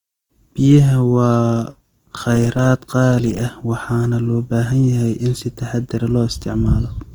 Biyaha waa kheyraad qaali ah waxaana loo baahan yahay in si taxaddar leh loo isticmaalo.